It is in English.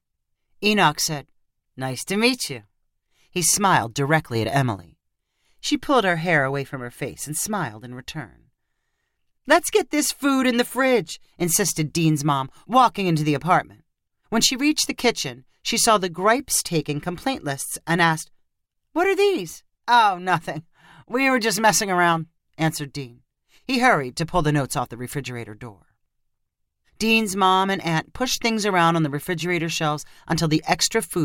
Enoch said, Nice to meet you. He smiled directly at Emily. She pulled her hair away from her face and smiled in return. Let's get this food in the fridge, insisted Dean's mom, walking into the apartment. When she reached the kitchen, she saw the gripes taken complaint lists and asked, What are these? Oh, nothing. We were just messing around, answered Dean. He hurried to pull the notes off the refrigerator door. Dean's mom and aunt pushed things around on the refrigerator shelves until the extra food